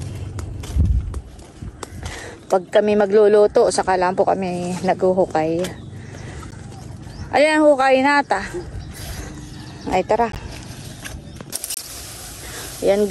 Pag kami magluluto, saka lang po kami naghuhukay. Ayan, hukay nata. Ay tara. Yan